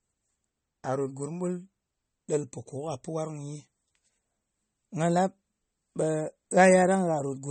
ròt gurm ɓul ɗel kò kmo gha pɨn warng nyi. Nga lab, ɓe yal ɗang gha ròt